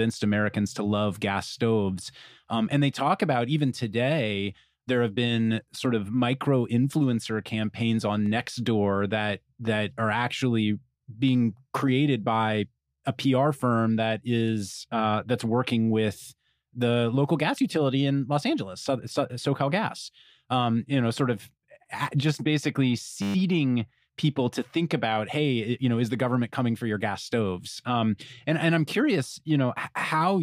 Americans to Love Gas Stoves. Um, and they talk about even today, there have been sort of micro influencer campaigns on Nextdoor that that are actually being created by a PR firm that is uh, that's working with the local gas utility in Los Angeles, so- so- SoCal Gas um, you know, sort of just basically seeding people to think about hey you know is the government coming for your gas stoves um, and and i'm curious you know how